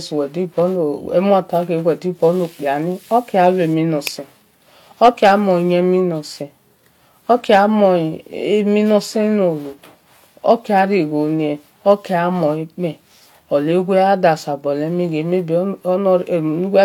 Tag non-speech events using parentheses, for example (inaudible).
wel di bor nor dor ni oki gha lue mhin nosen (noise) oki gha mue oyenmhi nor sen oki gha righo nie oki gha mue kpe ole wel ada sabo lewe